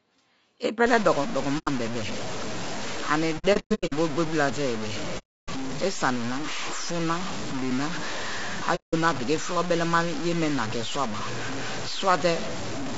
i pele doko dokoma bebe-e, ani de̱ri̱we ni bo gboritiri late̱-e̱ be̱e̱ i sani na fun na, pulo na, na, piki fulo belemaye̱ me̱ ke̱ swaka, swate